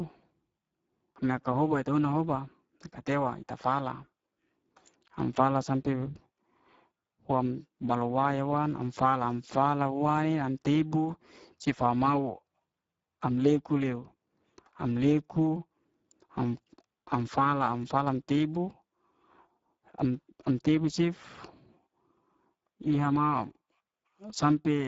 nak ka'hoba he ta huna hoba ika tewa ita fala am fala sampe wam bala waya wam am fala, am fala wae am tebu sefa mau am leku leu, am leku am fala, am fala ya tebu, am tebu cef iha'mau sampe